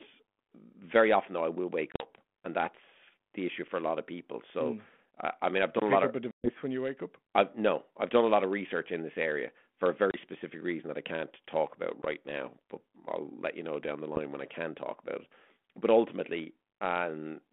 very often though, I will wake up, and that's the issue for a lot of people. So. Mm. I mean, I've done a lot of a device when you wake up. I've, no, I've done a lot of research in this area for a very specific reason that I can't talk about right now, but I'll let you know down the line when I can talk about it. But ultimately, and